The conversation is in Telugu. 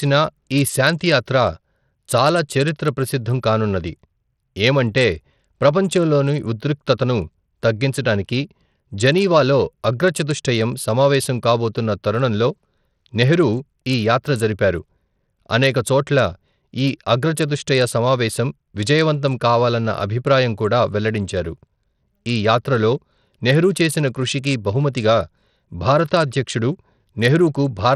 ఈ శాంతి యాత్ర, చాలా చరిత్ర ప్రసిద్ధం కానున్నది, ఏమంటే, ప్రపంచంలోని, ఉద్రిక్తతను, తగ్గించటానికి, జనీవాలో, అగ్రచతుష్టయం సమావేశం కాబోతున్న తరుణంలో, నెహ్రూ, ఈయాత్ర జరిపారు, అనేకచోట్ల, ఈ అగ్రచతుష్టయ సమావేశం, విజయవంతం కావాలన్న, అభిప్రాయం కూడా వెల్లడించారు, ఈ యాత్రలో, నెహ్రూచేసిన కృషికి, బహుమతిగా, భారతాధ్యక్షుడు, నెహ్రూకు,